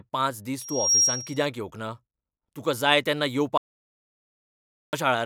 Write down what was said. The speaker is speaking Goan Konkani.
पांच दीस तूं ऑफिसांत कित्याक येवंक ना? तुका जाय तेन्ना येवपाक धर्मशाळा